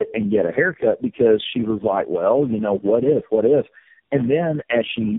it and get a haircut because she was like, well, you know, what if, what if? And then as she